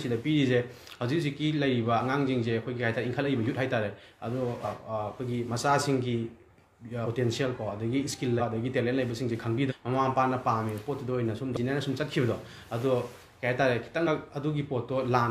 xin là pin à, gì ở dưới gì cái lấy và ngang gì gì khôi cái ta in khát lấy mà yut hay ta đấy Ado, đó à cái gì massage gì potential को skill लेगी talent लेबे खादब ममा पान पाने पोटोना सूम इंजीनियर सूम चो अद कह तारे खितखी पोटो लान